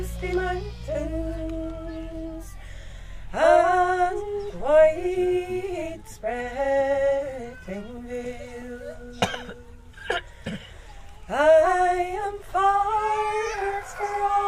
widespreading view. I am far